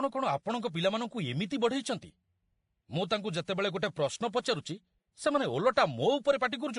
କ'ଣ ଆପଣଙ୍କ ପିଲାମାନଙ୍କୁ ଏମିତି ବଢ଼େଇଚନ୍ତି? ମୁଁ ତାଙ୍କୁ ଯେତେବେଳେ ଗୋଟେ ପ୍ରଶ୍ନ ପଚାରୁଚି, ସେମାନେ ଓଲଟା ମୋ' ଉପରେ ପାଟି କରୁଚନ୍ତି